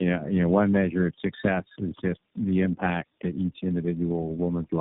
know you know one measure of success is just the impact to each individual woman's